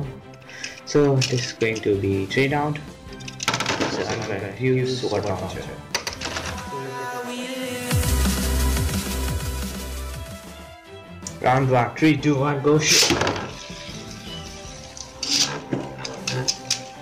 So this is going to be trade out. So I'm gonna use Sword Launcher. Round one three two one go shoot!